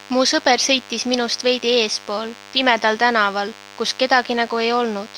Mu sõber sõitis minust veidi eespool, pimedal tänaval, kus kedagi nagu ei olnud.